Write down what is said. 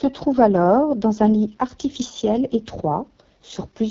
trouve alors dans un lit artificiel étroit sur plusieurs